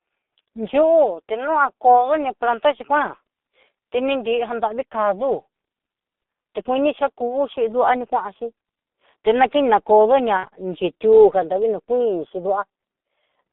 Yu'u tinua koo doni palnta xhi koan, teni nri janravi kadú tikunixia, ku'u xhi diani kuanxhí, tenatina koo donia xhitu janravii no kuin chiduá,